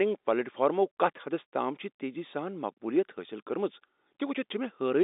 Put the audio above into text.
plate فارمَو کتھ حدس تام چھ تیزی سان مقبولیت حٲصل کٕرمژ، تہ وچھِتھ چھےٚ حیرٲنی